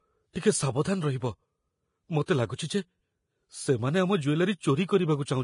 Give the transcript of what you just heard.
ଟିକେ ସାବଧାନ ରହିବ । ମତେ ଲାଗୁଚି ଯେ ସେମାନେ ଆମ ଜୁଏଲାରୀ ଚୋରି କରିବାକୁ